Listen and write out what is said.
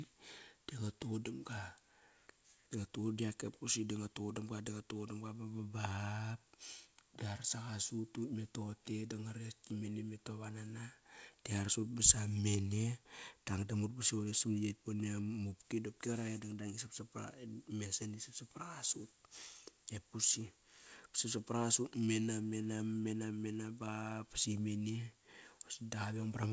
da ngat tuqudamga Da ngat tuquda yak e pusi da nga tuqudam ga da ngat tuqud damga baba ba da arsaqa sut, dut met toqote da ngar res ki mene me tovanana Di arsut ba samam mene, dangdam mut ba sivone samani yet pone ma upki dopki qarak e dangdang sapsap par aqa, nakt e mesan i sapsap paraqa sut e pusi Sapsap par aqa sut mena, mena mamena mena bap basi mene da qaveng bara